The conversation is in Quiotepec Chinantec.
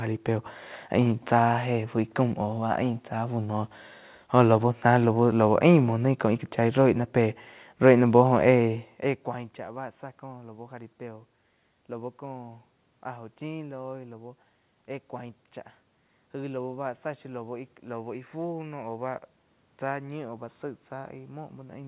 jaripeo aín tsá eh fu íh caum au bá ain tsá fu noh jó lau ná lau aim muo naí có ih cá chai roi ná pe roi ná buo óh éh-éh cuain chá báh zá có lau jaripeo lau có áh oh chin loi lu éh cuáin chá aíg lau éh záh shiu lau íh fu noh au bá tzá ñiu bá zaig zá aig múo bá no ain